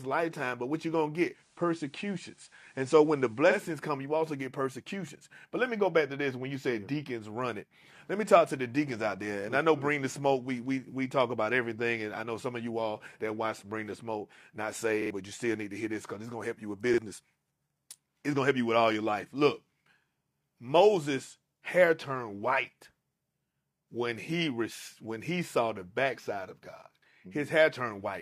lifetime, but what you are going to get? Persecutions. And so when the blessings come, you also get persecutions. But let me go back to this when you said deacons run it. Let me talk to the deacons out there. And I know Bring the Smoke, we we we talk about everything. And I know some of you all that watch Bring the Smoke, not saved, but you still need to hear this because it's gonna help you with business. It's gonna help you with all your life. Look, Moses' hair turned white when he res- when he saw the backside of God. Mm-hmm. His hair turned white,